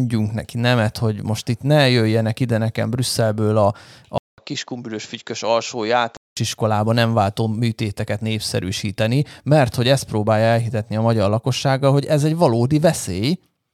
mondjunk neki nemet, hogy most itt ne jöjjenek ide nekem Brüsszelből a, a kiskumbülős fügykös alsó általános iskolába nem váltó műtéteket népszerűsíteni, mert hogy ezt próbálja elhitetni a magyar lakossággal, hogy ez egy valódi veszély,